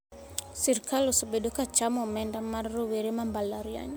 Sirkal osebedo ka chamo omenda mar rowere ma mbalariany